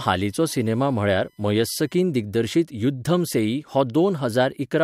हालींचो सिनेमा म्हळ्यार मयस्सकीन दिग्दर्शीत युद्धम सेई हो दोन हजार इकरा